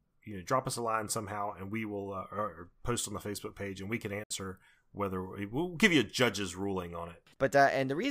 you know drop us a line somehow, and we will uh, or post on the Facebook page, and we can answer whether we'll give you a judge's ruling on it. But uh, and the